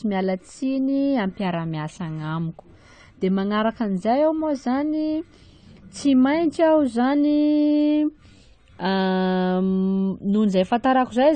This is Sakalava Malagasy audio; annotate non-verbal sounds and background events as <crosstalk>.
miala tsiny amy mpiara-miasa agnamiko, de magnaraka an'izay aho moa zany tsy maintsy aho zany <hesitation> noho izay fahatarako